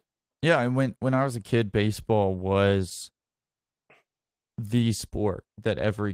Yeah, and when when I was a kid, baseball was the sport that every